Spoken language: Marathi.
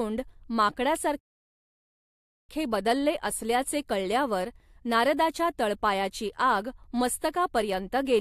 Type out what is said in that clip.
तोंड माकडासारखे बदलले असल्याचे कळल्यावर नारदाच्या तळपायाची आग मस्तकापर्यंत